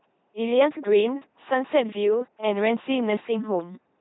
Elias Green Sunset View and Renci Nursing Home